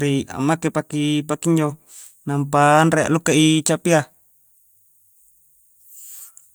jari ammake paki pakinjo nampa anre anglukka i capia